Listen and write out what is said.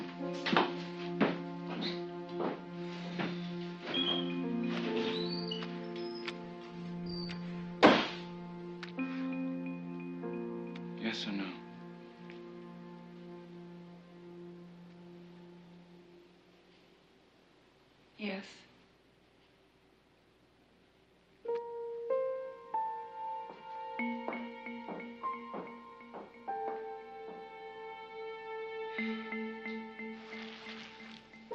Yes or no?